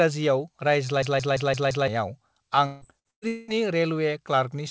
इंराजियाव रायज्लायनो नेवसिनायाव आं पेरिसनि रेलवे क्लार्कनि